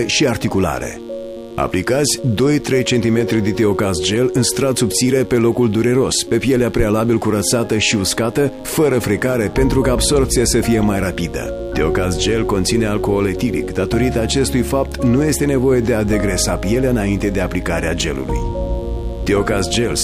și articulare. Aplicați 2-3 cm de Tiocaz Gel în strat subțire pe locul dureros, pe pielea prealabil curățată și uscată, fără frecare, pentru ca absorpția să fie mai rapidă. Tiocaz Gel conține alcool etilic. Datorită acestui fapt, nu este nevoie de a degresa pielea înainte de aplicarea gelului. Tiocaz Gel se